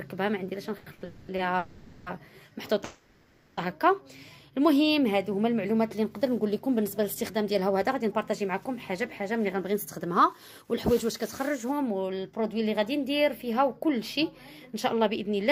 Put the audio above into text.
نركبها ما عندي لاش نخليها محطوطه هكا المهم هادو هما المعلومات اللي نقدر نقول لكم بالنسبه للاستخدام ديالها وهذا غادي نبارطاجي معكم حاجه بحاجه ملي غنبغي نستخدمها والحوايج واش كتخرجهم والبرودوي اللي غادي ندير فيها وكل شيء ان شاء الله باذن الله